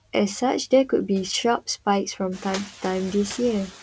as such there could still be sharp spikes from time to time this year